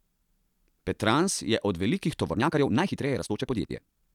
Petrans je od velikih tovornjakarjev najhitreje rastoče podjetje.